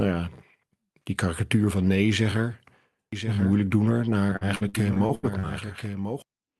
ja, die karikatuur van nee-zegger, een moeilijkdoener, naar eigenlijk uh, mogelijkmaker.